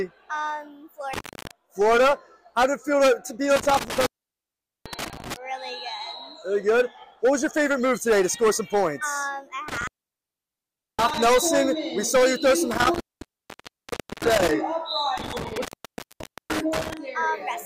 Um, Florida. Florida? How did it feel to, to be on Really good. Really good? What was your favorite move today to score some points? Um, a Nelson. We saw you throw some What's Um, wrestling